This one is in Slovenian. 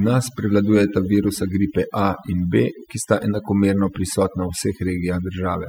nas prevladujeta virusa gripe A in B, ki sta enakomerno prisotna v vseh regijah države.